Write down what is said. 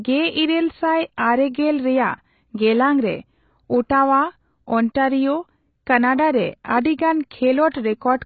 ᱑᱘᱙᱐ ᱨᱮᱭᱟᱜ ᱜᱮᱞᱟᱝ ᱨᱮ ᱚᱴᱟᱣᱟ, ᱚᱱᱴᱟᱨᱤᱣᱳ, ᱠᱟᱱᱟᱰᱟ ᱨᱮ ᱟᱹᱰᱤ ᱜᱟᱱ ᱠᱷᱮᱞᱳᱰ ᱨᱮᱠᱚᱰᱠᱚᱨᱟᱣ